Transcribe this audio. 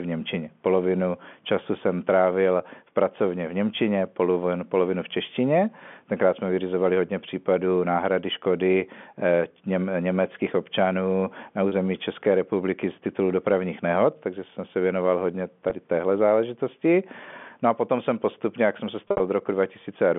v Němčině. Polovinu času jsem trávil v pracovně v Němčině, polovin, polovinu v češtině. Tenkrát jsme vyřizovali hodně případů náhrady škody něm, německých občanů na území České republiky z titulu dopravních nehod, takže jsem se věnoval hodně tady téhle záležitosti. No a potom jsem postupně, jak jsem se stal od roku 2000